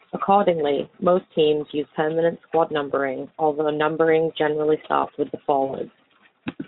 Accordingly, most teams use permanent squad numbering, although numbering generally starts with the forwards.